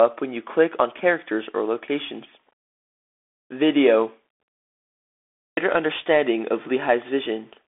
up when you click on characters or locations. Video greater understanding of Lehi's vision.